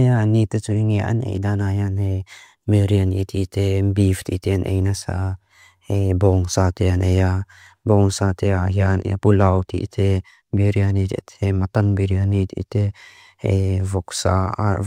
ea. Ani techu ingi an eidana. Meriani teete, beef teete an eina saa. Bong saa tean ea. Bong saa tea pulau teete. Biryani teete, mutton biryani teete. Voksa,